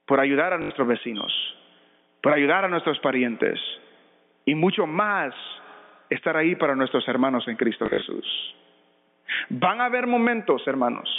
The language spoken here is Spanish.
por ayudar a nuestros vecinos, para ayudar a nuestros parientes y mucho más estar ahí para nuestros hermanos en Cristo Jesús. Van a haber momentos, hermanos,